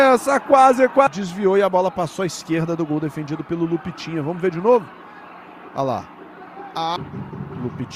quase, quase. Desviou e a bola passou à esquerda do gol defendido pelo Lupitinha. Vamos ver de novo? Olha lá. A... Lupitinha